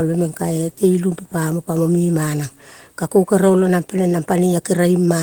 meng kae te ilu mpe pamo. Pamo mema nang kako kere olo nang peleng nang panoi a keria ing mana